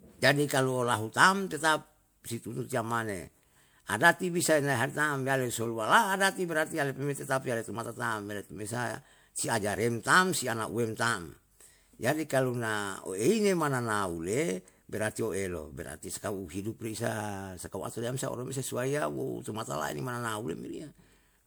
Jadi kalu lahu tam tetap si tutu tiya mane. adati bisa ene harta am yale solo wala'a, adati berarti yale pemete tetap yale tumata tam mere tu mesaya, si ajarem tam, si anauwe tam, jadi kalu na oei mananaule, berarti o'elo, berarti sakau uhidup reisa saka asuliam sa olo me sesuai yauwo, tumata lau mananaule meri ya,